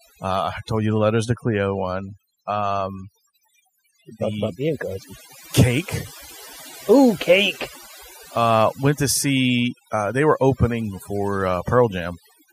uh, I told you the letters to Cleo one. Um, the Talk about being concerts. Cake. Ooh, cake. Uh, went to see. Uh, they were opening for uh, Pearl Jam.